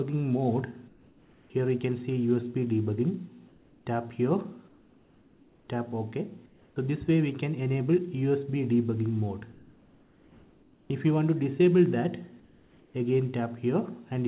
debugging mode here you can see USB debugging tap here tap OK so this way we can enable USB debugging mode if you want to disable that again tap here and